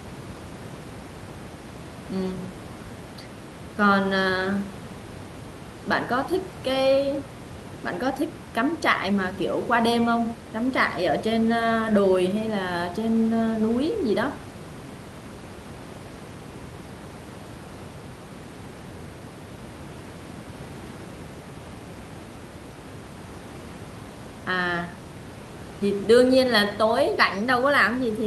ừ. còn à, bạn có thích cái bạn có thích cắm trại mà kiểu qua đêm không cắm trại ở trên à, đồi hay là trên à, núi gì đó à thì đương nhiên là tối rảnh đâu có làm gì